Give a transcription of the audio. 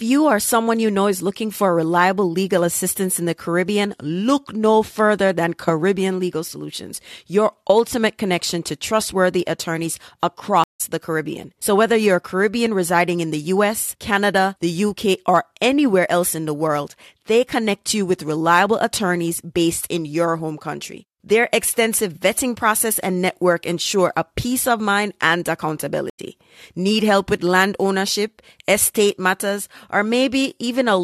you or someone you know is looking for reliable legal assistance in the Caribbean, look no further than Caribbean Legal Solutions, your ultimate connection to trustworthy attorneys across the Caribbean. So, whether you're a Caribbean residing in the US, Canada, the UK, or anywhere else in the world, they connect you with reliable attorneys based in your home country. Their extensive vetting process and network ensure a peace of mind and accountability. Need help with land ownership, estate matters, or maybe even a